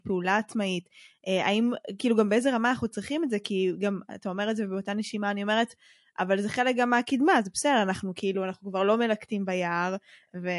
פעולה עצמאית, אה, האם, כאילו גם באיזה רמה אנחנו צריכים את זה, כי גם, אתה אומר את זה ובאותה נשימה אני אומרת, אבל זה חלק גם מהקדמה, זה בסדר, אנחנו כאילו, אנחנו כבר לא מלקטים ביער,